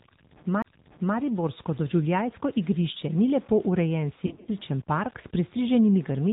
Mariborsko Doživljajsko igrišče ni lepo urejen simetričen park s pristriženimi